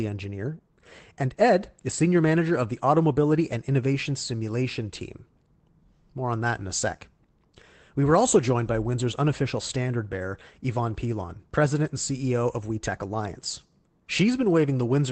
engineer, and Ed is senior manager of the Automobility and Innovation Simulation team. More on that in a sec. We were also joined by Windsor's unofficial standard bearer, Yvonne Pilon, president and CEO of WeTech Alliance. She's been waving the Windsor